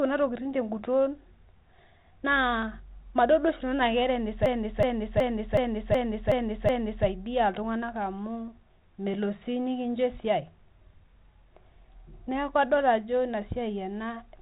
kuna tokitin tee guton naa madol duo oshi nanu anaa ketaa eneisadia iltung'ana amuu melo sii nikincho esiai. Neeku kadol ajo ina siai ena